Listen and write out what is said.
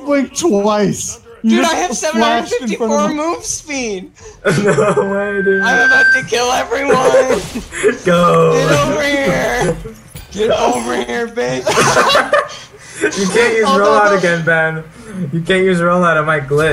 blinked twice. You dude, I have 754 move speed. no way, dude. I'm about to kill everyone. Go. Get over here. Get over here, bitch. you can't use rollout again, Ben. You can't use rollout. It might